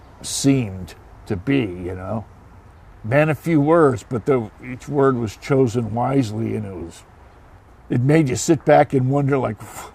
seemed to be, you know. Man, a few words, but the, each word was chosen wisely and it was it made you sit back and wonder, like,